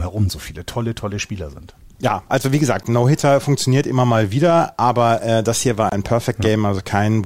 drumherum so viele tolle, tolle Spieler sind. Ja, also wie gesagt, No-Hitter funktioniert immer mal wieder, aber äh, das hier war ein Perfect Game, also kein